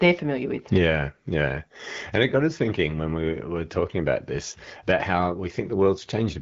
they're familiar with. Yeah, yeah. And it got us thinking when we were talking about this about how we think the world's changed a